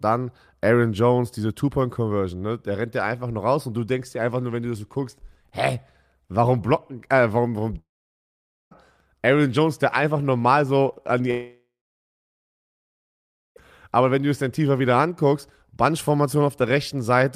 Dann Aaron Jones, diese Two-Point-Conversion. Ne? Der rennt ja einfach nur raus und du denkst dir einfach nur, wenn du das so guckst, hä, warum blocken, äh, warum, warum Aaron Jones, der einfach normal so an die Aber wenn du es dann tiefer wieder anguckst, Bunch-Formation auf der rechten Seite,